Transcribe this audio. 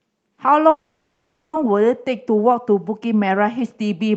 how long will it take to walk to Bukit Merah H D B